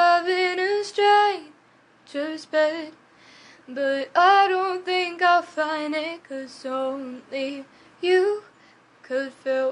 bed. But I don't think I'll find it, cause only you could fill